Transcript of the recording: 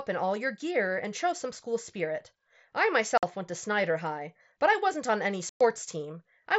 up in all your gear and show some school spirit. I myself went to Snyder High, but I wasn't on any sports team. I